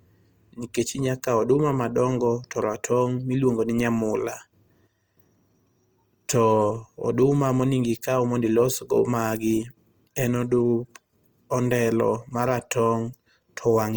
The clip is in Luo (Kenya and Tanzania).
nikech inyalo kao oduma madongo to ratong' miluongo ni nyamula. To oduma monego ikaw mondo ilos go magi en odup ondelo ma ratong' to wang'e